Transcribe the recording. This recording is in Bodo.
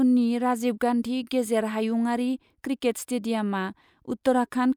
राजीव गान्धी गेजेर हायुंआरि क्रिकेट स्टेडियामआ उत्तराखन्ड